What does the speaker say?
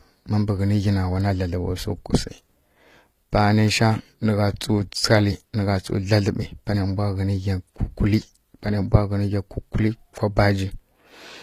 ma mbǝ ghǝnǝ ghyi na wana dlǝdlǝɓǝrǝ swi kusǝ pa naisha nǝ gha tsǝw tsǝghalǝ nǝ gha tsǝw dladlǝɓǝ panai mbwa ghǝnǝ ghyangǝ kukulǝ panai mbwa ghǝnǝ ghyangǝ kukulǝ kwa baji.